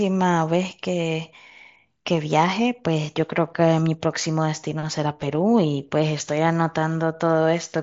próxima vez que que viaje, pues yo creo que mi próximo destino será Perú y pues estoy anotando todo esto